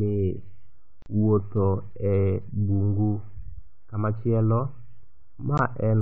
ni wuotho e bungu. Kamachielo ma en